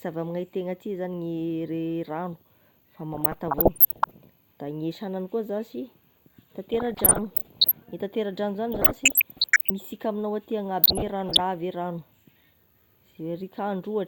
sy avy amign'aitena aty zany gne re- ragno fa mamata avao, da gne sagnany koa zashy tateradrano, gne tateradrano zany zash misika aminao aty agnaby gne rano la avy e rano herik'andro ohatry